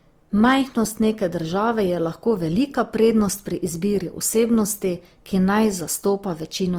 Majhnost neke države je lahko velika prednost pri izbiri osebnosti, ki naj zastopa večino